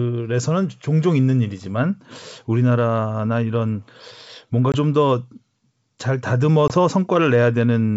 종종 있는 일이지만 우리나라나 이런 뭔가 좀 더 잘 다듬어서 성과를 내야 되는